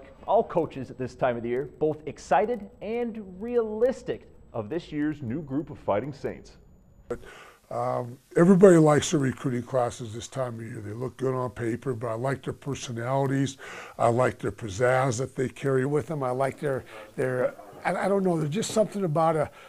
all coaches at this time of the year, both excited and realistic of this year's new group of Fighting Saints. Um, everybody likes their recruiting classes this time of year. They look good on paper, but I like their personalities. I like their pizzazz that they carry with them. I like their their I, I don't know. There's just something about uh,